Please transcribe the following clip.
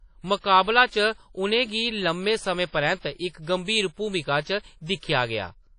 मकाबला च उʼनें गी लम्मे समें परैंत्त इक गंभीर भूमिका च दिक्खेआ गेआ।